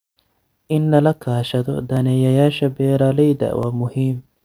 In lala kaashado daneeyayaasha beeralayda waa muhiim.